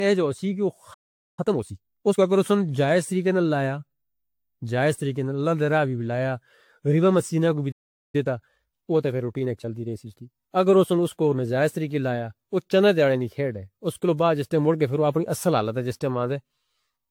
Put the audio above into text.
ہے جو ہم ختم ہو گئے۔ اس کو اگر اس نے جائز طریقے سے لایا، جائز طریقے سے لائیں، ویڈیو میں مسینہ کو بھی دیتا، وہ تو پھر روٹین ایک چلتی رہی ہے اس کی۔ اگر اس نے اس کو نجائز طریقے سے لایا، وہ چندہ دیڑھ نہیں کھیل رہے ہیں۔ اس کو لو باج استے مڑ کے پھر اپنی اصل حالت ہے جس تے اماندے،